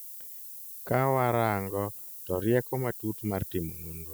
Kawa rango to rieko matut mar timo nonro